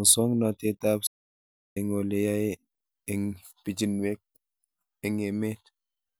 Muswog'natet ab eng' ole yae eng' pichinwek eng' emet